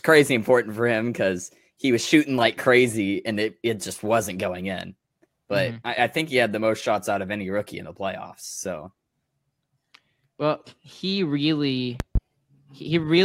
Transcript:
crazy important for him because he was shooting like crazy and it, it just wasn't going in. But mm-hmm. I, I think he had the most shots out of any rookie in the playoffs. So, well, he really, he really